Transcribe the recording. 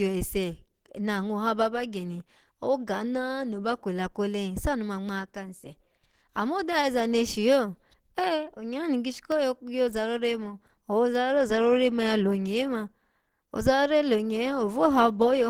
ese nango ha ba bagye ni, kwananoho ba kela kelo hin, sanu ma ngmakanu se amma odo ya yoza neshi lo, eh onyan ni gishi ko yo-yozarore nbo ohozarore, ozaroe ma ya lonye imbo ozarore lonye yo ovo habo oye,